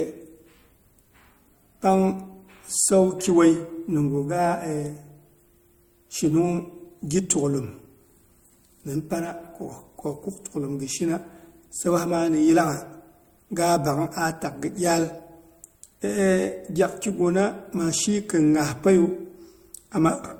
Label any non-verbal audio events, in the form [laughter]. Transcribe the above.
[hesitation] pang saukiwei ningu ga [hesitation] shinungnwu, gi tukglim min pang ko ghi kuk tukglim gɨ shina, sau wa maa ni yilangha. Ga bak ah takga iyal. [hesitation] gyakiguna maa shi kɨn nghapeiyu, ama